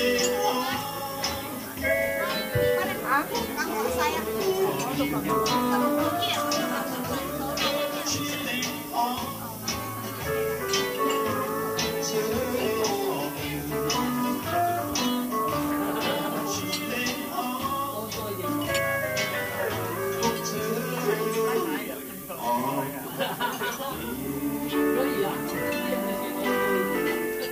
然后，我再。